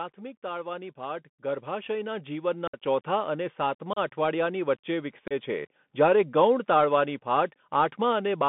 પ્રાથમિક તાળવાની ફાટ ગર્ભાશયના જીવનના ચોથા અને સાતમા અઠવાડિયાની વચ્ચે વિકસે છે, જ્યારે ગૌણ તાળવાની ફાટ આઠમા અને